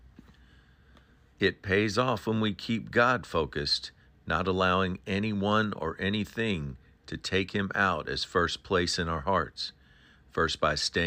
It pays off when we keep God focused, not allowing anyone or anything to take Him out as first place in our hearts, first by staying